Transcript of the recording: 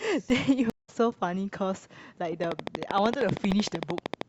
then it was so funny cause like the I wanted to finish the book